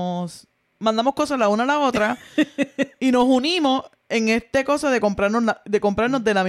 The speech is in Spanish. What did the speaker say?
nos mandamos cosas la una a la otra y nos unimos en este cosa de comprarnos de comprarnos de la